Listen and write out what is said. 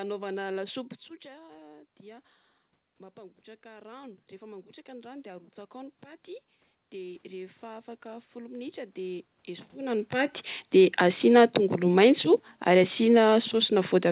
anaovana lasopy tsotra dia: mampagotraka rano. Rehefa mangotraka ny rano de arotsakao ny paty. De rehefa afaka folo minitra de esorina ny paty. De asiana tongolo maintso, ary asiana sôsina vao